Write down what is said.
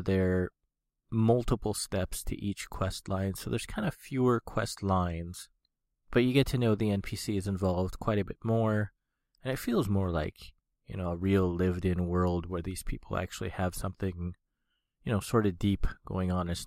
they're multiple steps to each quest line, so there's kind of fewer quest lines. But you get to know the NPCs involved quite a bit more. And it feels more like, you know, a real lived in world where these people actually have something, you know, sort of deep going on. It's